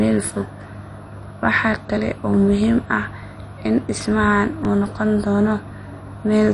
meel fog. Waxa kale oo muhiim ah in dhismahan uu noqon doono meel